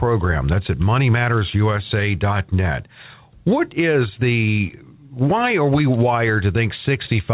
program. That's at moneymattersusa.net. What is the why are we wired to think 65